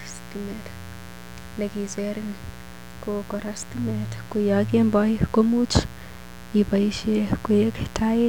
sitimet nekicherin, ko sitimet ko yon kemboi komuch iboishe koik tait